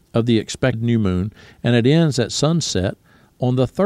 of the expected new moon and it ends at sunset on the